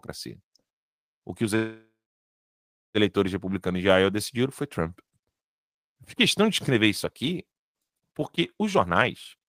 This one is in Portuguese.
democracia. O que os eleitores republicanos de Iowa decidiram foi Trump. Fiz questão de escrever isso aqui porque os jornais